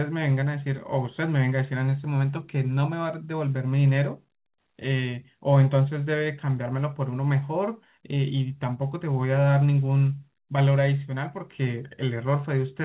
me vengan a decir, o usted me venga a decir en este momento que no me va a devolver mi dinero, eh, o entonces debe cambiármelo por uno mejor, eh, y tampoco te voy a dar ningún valor adicional porque el error fue de ustedes,